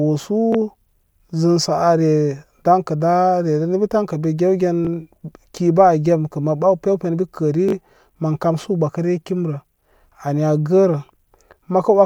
woosu zɨsə aaryə dan kə' da' ryə ren ən bi tan kə' be gewgən. ki bə' aa gem kə' mə ɓaw pepen ən bi kəri mən kamsu gbakə ryə kim rə. Ani aa gəərə mən kə'